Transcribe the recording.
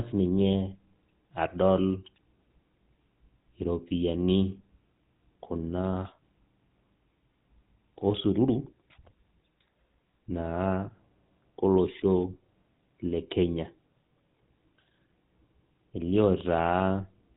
ninye adol iropiyiani kuna osururu naa olosho lekenya , elio taa